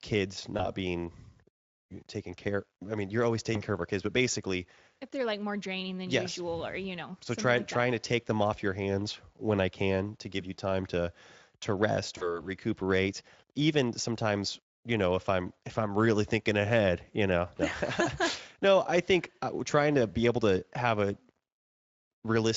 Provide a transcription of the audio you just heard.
kids not being taken care. I mean, you're always taking care of our kids, but basically, if they're like more draining than yes. usual, or you know, so trying like trying to take them off your hands when I can to give you time to to rest recuperate. Even sometimes you know, if I'm if I'm really thinking ahead, you know. No, no I think uh, trying to be able to have a